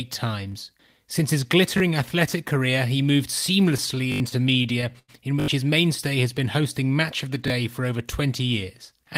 times. Since his glittering athletic career, he moved seamlessly into media, in which his mainstay has been hosting Match of the Day for over 20 years,